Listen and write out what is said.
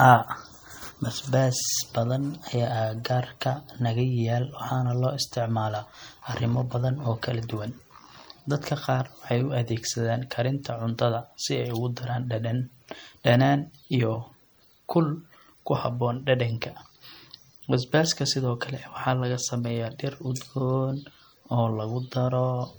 Haa, basbaas badan ayaa agagaarka naga yaal waxaana loo isticmaalaa arrimo badan oo kala duwan. Dadka qaar waxay u adeegsadaan karinta cuntada si ay ugu daraan dhanaan iyo kul ku habboon dhadhanka. Basbaaska sidoo kale waxaa laga sameeyaa dhir udgoon oo lagu daro